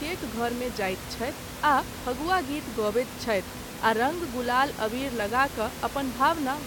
प्रत्येक घरमे जाइत छथि आ फगुआ गीत गबैत छथि आ रङ्ग गुलाल अबीर लगा कऽ अपन भावना